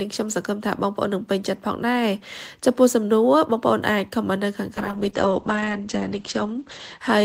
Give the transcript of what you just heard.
នឹងខ្ញុំសង្ឃឹមថាបងប្អូននឹងពេញចិត្តផងដែរចំពោះសំណួរបងប្អូនអាច comment នៅខាងក្រោមវីដេអូបានចានេះខ្ញុំហើយ